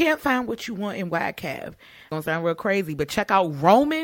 can't find what you want in wide calf, gonna sound real crazy, but check out Roaman's